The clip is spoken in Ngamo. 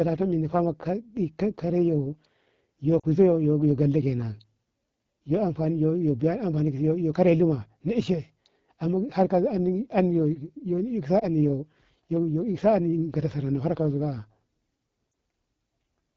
ika ka reni yo fuzo yo ngalda kenan yo amfani yo karai luwa ni ishe amman sa'ani yo yo ka sarano har ka zuwa